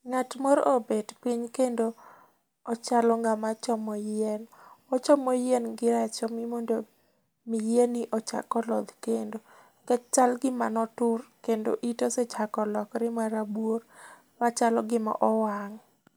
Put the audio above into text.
Ng'at moro obet piny kendo ochalo ng'ama chomo yien. Ochomo yien gi rachom mondo omi yien ni ochak oloth kendo. Onyal gima notur kendo ite osechako lokre ma rabuor. Monyalo gima nowang'.